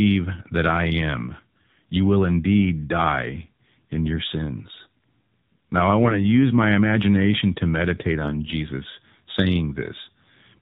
that I am, you will indeed die in your sins. Now, I want to use my imagination to meditate on Jesus saying this